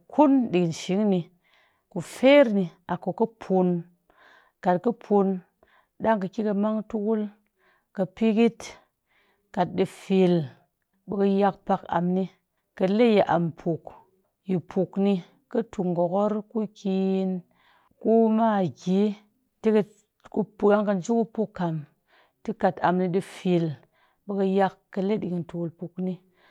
kun ɗiƙɨn shing ni, ku feerni a ku kɨ puun kat kɨ puun ɗang kɨki kɨ mang tukul kɨ pikit kat ɗii fiil ɓee yakpak amm ni kɨ le yi amm puk, yi puk ni kɨ tu ngokor ku kiin ku magi tɨkɛ ɗang kɨ nji ku puk kam tɨ kat amm ɗii fill ɓee ka yak kɨle ɗiikin tukul puk ni.